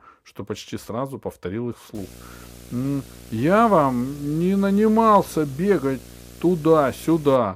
что почти сразу повторил их вслух. «Я вам не нанимался бегать туда-сюда»,